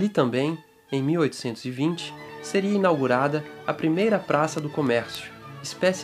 também, em 1820, seria inaugurada a primeira Praça do Comércio, espécie